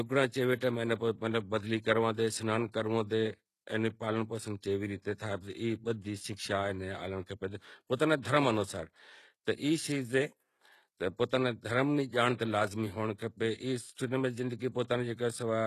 روٹلو کیوے نمونے کھانڑ کھپے تو ای سیز سے کہ پوتاں نیں دھرم نیں جانڑ لازمی ہوئنڑ کھپے۔ تو اینا نی زندگی سوٹھے نمونے نتھی گزرے